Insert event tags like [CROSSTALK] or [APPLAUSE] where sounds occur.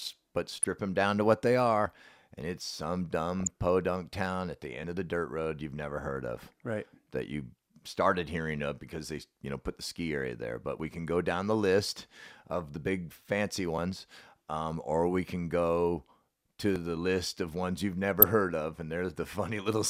but strip them down to what they are. And it's some dumb podunk town at the end of the dirt road you've never heard of. Right. That you started hearing of because they, you know, put the ski area there. But we can go down the list of the big fancy ones, um, or we can go to the list of ones you've never heard of, and there's the [LAUGHS] funny little